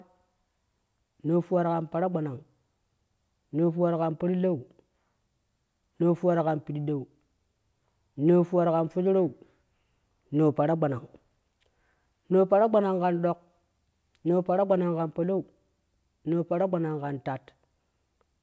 nao ⼲uwat kan paragba nang naa ⼲uwat kan parilau, noo ⼲uwat kan pidiɗau, noo ⼲uwat kan ⼲ejereu, nao paragbanang, naa paragbanang kan ɗok naa paragba nang kan palau noo paragbanang kan tat,